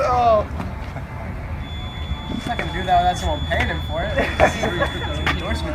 Oh. He's not gonna do that without someone paying him for it. endorsement